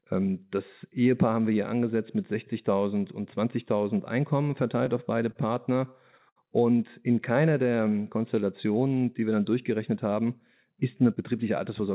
Ähm, das Ehepaar haben wir hier angesetzt mit 60.000 und 20.000 Einkommen verteilt auf beide Partner. Und in keiner der Konstellationen, die wir dann durchgerechnet haben, ist eine betriebliche Altersvorsorge